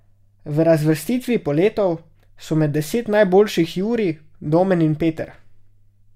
V razvrstitvi poletov so med deset najboljših Jurij, Domen in Peter.